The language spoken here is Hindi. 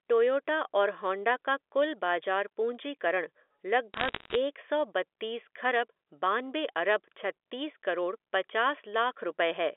टोयोटा और होंडा का कुल बाज़ार पूँजीकरण लगभग एक सौ बत्तीस खरब बानबे अरब छत्तीस करोड़ पचास लाख रूपये है।